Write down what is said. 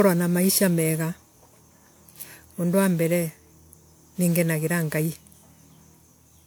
na maisha mega. undu wa mbere. ningenagira ngai